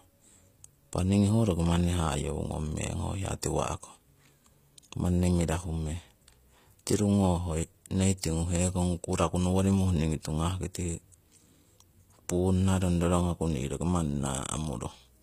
Impa ningii ho roki manni hayeu ngong meng ho hiya tiwa'ko, manni mirahu meng. Tirungo hoi tingu hekongu kukuraku nowori nei muhningi tungahki puunnarong rorongaku nii manni naamurong.